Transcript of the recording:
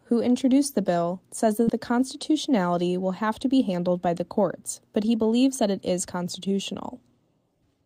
who introduced the bill, says that the constitutionality will have to be handled by the courts, but he believes that it is constitutional.